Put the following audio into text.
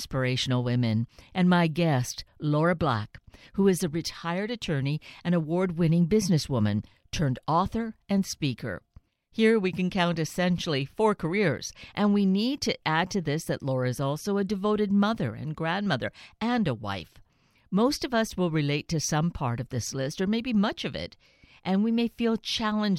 Inspirational Women and my guest, Laura Black, who is a retired attorney and award winning businesswoman turned author and speaker. Here we can count essentially four careers, and we need to add to this that Laura is also a devoted mother and grandmother and a wife. Most of us will relate to some part of this list, or maybe much of it, and we may feel challenged